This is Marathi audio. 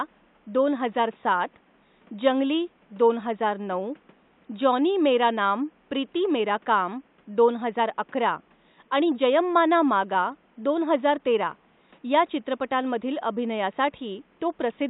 दोन हजार सात, जंगली दोन हजार नऊ, जॉनी मेरा नाम प्रीती मेरा काम दोन हजार अकरा आणि जयम्माना मागा दोन हजार तेरा या चित्रपटांमधील अभिनयासाठी तो प्रसिद्ध